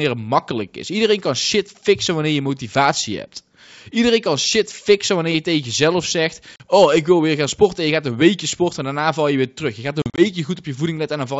wanneer het makkelijk is. Iedereen kan shit fixen wanneer je motivatie hebt. Iedereen kan shit fixen wanneer je tegen jezelf zegt: Oh, ik wil weer gaan sporten. En je gaat een weekje sporten en daarna val je weer terug. Je gaat een weekje goed op je voeding letten en dan val